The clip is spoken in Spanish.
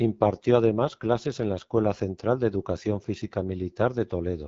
Impartió además clases en la Escuela Central de Educación Física Militar de Toledo.